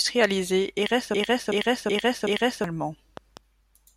industrialisé et reste un artisanalement.